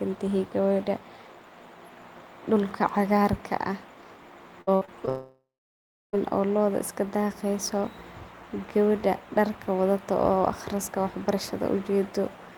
tagantehe geweda, dhulka cagarka ah oo loda iskadaqeyso, geweda darka wadato oo aqriska wax barahada ujedo,